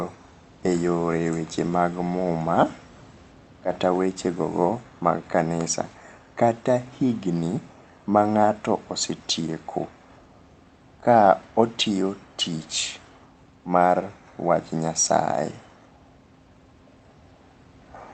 eyo e weche mag muma kata weche gogo mag kanisa kata higni ma ng'ato osetieko ka otiyo tich mar wach nyasaye